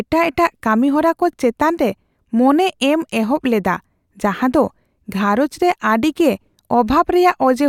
ᱮᱴᱟᱜ ᱮᱴᱟᱜ ᱠᱟᱹᱢᱤ ᱦᱚᱨᱟ ᱠᱚ ᱪᱮᱛᱟᱱ ᱨᱮ ᱢᱚᱱᱮ ᱮᱢ ᱮᱦᱚᱵ ᱞᱮᱫᱟ ᱡᱟᱦᱟᱸ ᱫᱚ ᱜᱷᱟᱨᱚᱸᱡᱽ ᱨᱮ ᱟᱹᱰᱤ ᱜᱮ ᱚᱵᱷᱟᱵᱽ ᱨᱮᱭᱟᱜ ᱚᱡᱮ